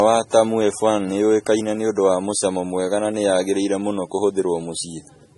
wa Tamu F1 nĩ yũĩkaine nĩundũ wa mũcamo mũega na nĩ yagĩrĩire mũno kũhũthĩrũo mũciĩ